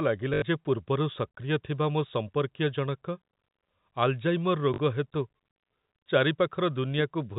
ଲାଗିଲା ଯେ ପୂର୍ବରୁ ସକ୍ରିୟ ଥିବା ମୋ ସମ୍ପର୍କୀୟ ଜଣକ ଆଲ୍‌ଜାଇମର୍ ରୋଗ ହେତୁ ଚାରିପାଖର ଦୁନିଆକୁ